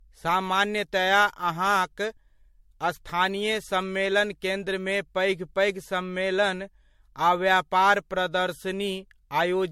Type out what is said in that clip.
सामान्यतया अहाँक स्थानीय सम्मेलन केन्द्रमे पैघ पैघ सम्मेलन आ व्यापार प्रदर्शनी आयोजित